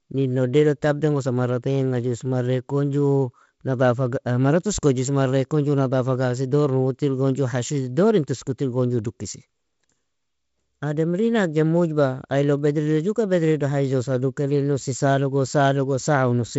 nidn odelog tabdengosa maratainga jus, marre kon ju nadfaga marra tosko jus marre kon ju nadafag awesi dorn util gon ju hashis, dorin tosktitil gon ju dukisi. A demrin agje mujba ailon bedrido juke bedrido hajzosa dukedil nosi saalogo, saalogo, saa uu